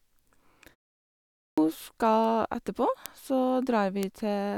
skal Etterpå så drar vi til